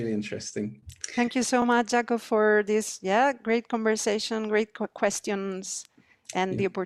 really interesting. Thank you so much, Jaco, for this. Yeah, great conversation, great questions, and yeah. the